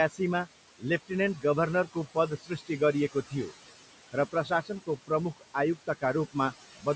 बयासीमा, lieutenant गभर्नरको पद सृष्टि गरिएको थियो र प्रशासनको प्रमुख आयुक्तका रूपमा